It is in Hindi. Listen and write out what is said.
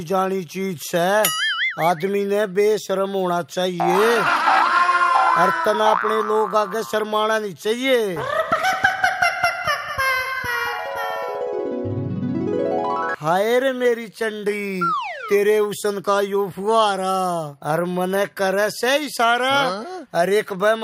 जानी चीज है आदमी ने बेशर्म होना चाहिए और तना अपने लोग आगे शर्माना नहीं चाहिए हाय रे मेरी चंडी तेरे उसन का यो फुआरा और मने करे सही सारा और हाँ? एक बार